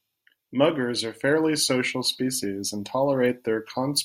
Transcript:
Muggers are fairly social species and tolerate their